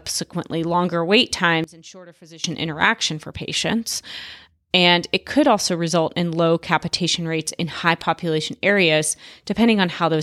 subsequently longer wait times and shorter physician interaction for patients. And it could also result in low capitation rates in high population areas, depending on how those